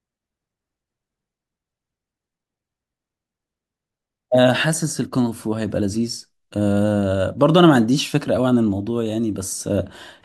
آه، حاسس الكونغ فو هيبقى لذيذ أه برضه انا ما عنديش فكره قوي عن الموضوع يعني بس آه،